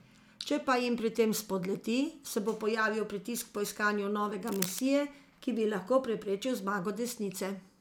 Če pa jim pri tem spodleti, se bo pojavil pritisk po iskanju novega mesije, ki bi lahko preprečil zmago desnice.